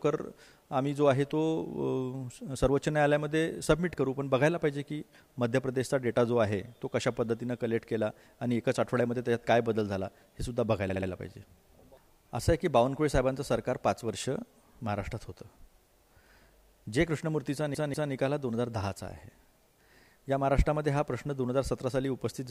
लवकर आम्ही जो आहे तो सर्वोच्च न्यायालयामध्ये सबमिट करू पण बघायला पाहिजे की मध्य प्रदेशचा डेटा जो आहे तो कशा पद्धतीनं कलेक्ट केला आणि एकाच आठवड्यामध्ये त्याच्यात काय बदल झाला हे सुद्धा बघायला पाहिजे असं आहे की बावनकुळे साहेबांचं सरकार पाच वर्ष महाराष्ट्रात होतं जे कृष्णमूर्तीचा निकाल हा दोन हजार दहाचा आहे या महाराष्ट्रामध्ये हा प्रश्न दोन हजार सतरा साली उपस्थित